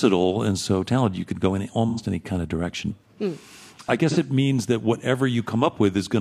versatile and so talented. You could go in almost any kind of direction. Mm. I guess it means that whatever you come up with is going